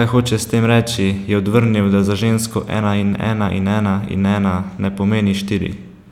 kaj hoče s tem reči, je odvrnil, da za žensko ena in ena in ena in ena ne pomeni štiri.